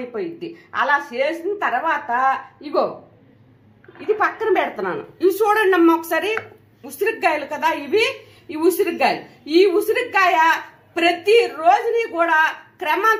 అర్థమైపోయింది అలా చేసిన తర్వాత ఇగో ఇది పక్కన పెడుతున్నాను ఇవి చూడండి అమ్మ ఒకసారి ఉసిరిగాయలు కదా ఇవి ఈ ఉసిరికాయ ఈ ఉసిరికాయ ప్రతి రోజుని కూడా క్రమం